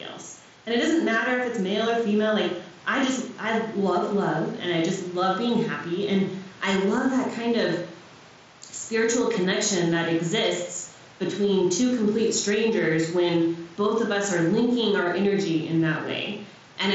else. And it doesn't matter if it's male or female. Like I just, I love love and I just love being happy. And I love that kind of spiritual connection that exists between two complete strangers when both of us are linking our energy in that way. And